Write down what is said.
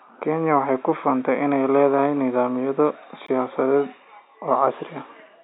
Kenya waxay ku faantaa inay leedahay nidaamyo siyaasadeed oo casri ah.